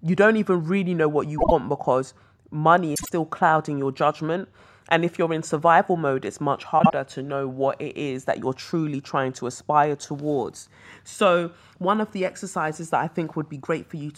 you don't even really know what you want because money is still clouding your judgment. And if you're in survival mode, it's much harder to know what it is that you're truly trying to aspire towards. So, one of the exercises that I think would be great for you